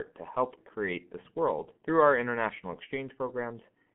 to help create this world through our international exchange programs,